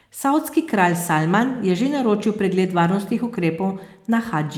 Savdski kralj Salman je že naročil pregled varnostnih ukrepov na hadžih.